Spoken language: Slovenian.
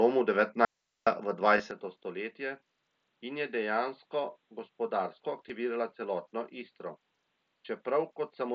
prelomu devetnajstega v dvajseto stoletje in je dejansko gospodarsko aktivirala celotno Istro, čeprav kot